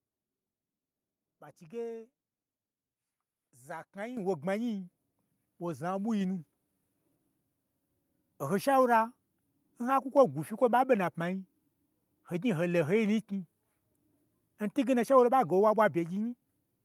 ɓa chige, zaknai nwo gbmanyii, wo zna oɓwui, nu, oho shaura n ha kwu kwo gwufyi n kwo ɓa ɓe n na pmai, ho gnyi ho lo n hoi nu n knyi, n twuge na she ho ɓa gawo wa ɓwa byegyi-in,